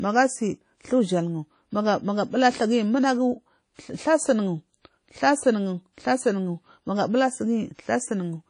magu asi thla ushagu magu abula thlaguyi munagu thla asunugh thla asungu thla asunugu mangu abula suganyi thla asunugu